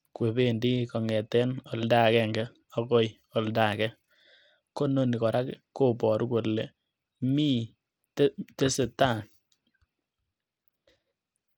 kopendii kongeten oldaa agenge akoi oldo agee ko inoni koraa koboru kole mii tesetai